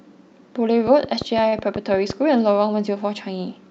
Poole Road S J I Preparatory School and Lorong one zero four Changi